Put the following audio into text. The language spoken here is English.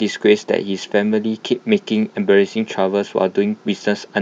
disgrace that this family keeps making embarrassing troubles while doing business